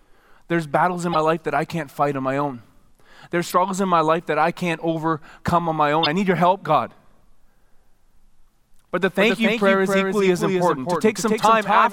There's battles in my life that I can't fight on my own. There's struggles in my life that I can't overcome on my own. I need your help, God. But the thank you prayer is equally as important. To take some time